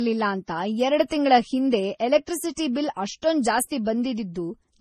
ಇರ್ಲಿಲ್ಲ ಅಂತ ೨ ತಿಂಗ್ಳ ಹಿಂದೆ ಎಲೆಕ್ಟ್ರಿಸಿಟಿ ಬಿಲ್ ಅಷ್ಟೊಂದ್ ಜಾಸ್ತಿ ಬಂದಿ‌ದ್ದಿದ್ದು